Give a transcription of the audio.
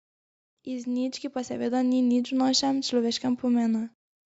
Iz nič, ki pa seveda ni nič v našem, človeškem pomenu.